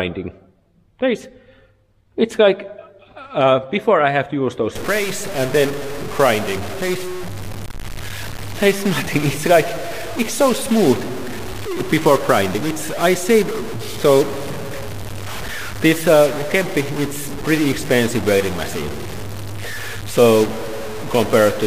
grinding. There is, it's like uh, before I have to use those sprays and then grinding. There is, there is nothing. It's like it's so smooth before grinding. It's I save so this uh, Kemppi. It's pretty expensive welding machine. So compared to